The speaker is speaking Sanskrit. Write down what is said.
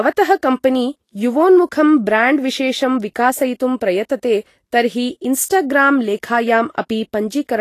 भवतः कम्पेनी युवोन्मुखं ब्र्याण्ड् विशेषं विकासयितुं प्रयतते तर्हि इन्स्टाग्राम् लेखायाम् अपि पञ्जीकरणं